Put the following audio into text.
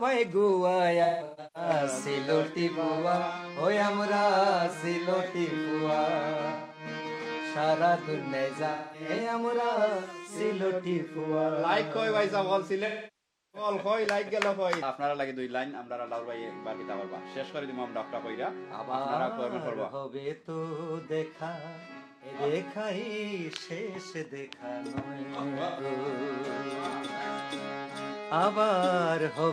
গুয়াই আমরা সিলটি হ্যাঁ, বুয়া ওই আমরা সিলটি বুয়া সারা দুনিয়ায় জানে আমরা সিলেটি ফুয়া লাইক কই ভাই সাহেব বল সিলেটি বল কই লাইক গেল কই আপনারা লাগে দুই লাইন আমরা লাউল ভাই একবার দিতে পারবা শেষ করে দিমু আমরা ডক্টর কইরা আপনারা কইমে করবা হবে তো দেখা দেখাই শেষ দেখা নয় আবার হবে